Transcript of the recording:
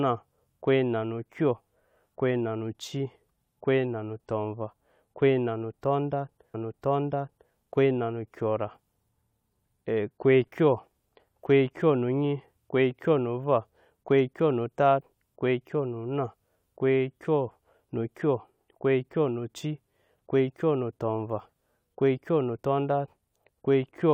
eko enna no okyɔ eko enna no oci eko enna no otɔnva eko enna no otɔndat eko enna no okyɔra eko ekyɔ, eko ekyɔ no onyi eko ekyɔ no ova eko ekyɔ no otat eko ekyɔ no onna eko ekyɔ no okyɔ eko ekyɔ no oci eko ekyɔ no otɔnva eko ekyɔ no otɔndat eko ekyɔ